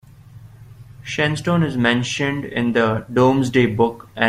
Shenstone is mentioned in the Domesday Book and